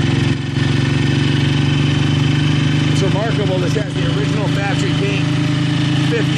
It's remarkable this has the original factory paint,